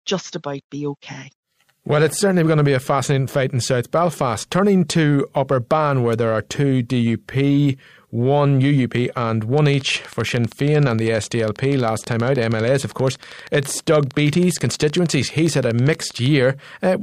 just about be okay. Well, it's certainly going to be a fascinating fight in South Belfast. Turning to Upper Bann, where there are two DUP, one UUP, and one each for Sinn Féin and the SDLP last time out, MLAs, of course. It's Doug Beattie's constituencies. He's had a mixed year. Uh,